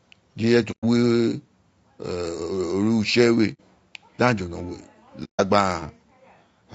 gin ireye ti wi utse we gin a jolo gbi aghaan a